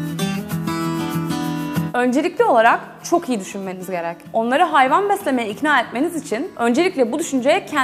Öncelikli olarak çok iyi düşünmeniz gerek. Onları hayvan beslemeye ikna etmeniz için öncelikle bu düşünceye